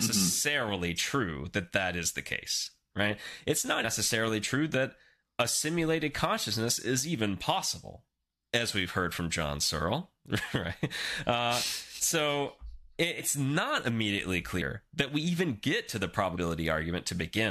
necessarily mm-hmm. true that that is the case, right? It's not necessarily true that a simulated consciousness is even possible, as we've heard from John Searle, right? Uh, so it, it's not immediately clear that we even get to the probability argument to begin